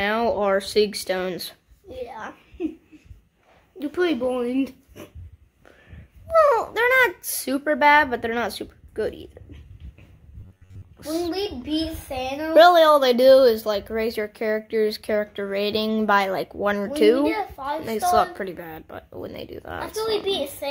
now are Sig stones they're pretty boring. Well, they're not super bad, but they're not super good either. When we beat Thanos, really all they do is like raise your character's character rating by like one or two. they suck pretty bad, but when they do that, after we beat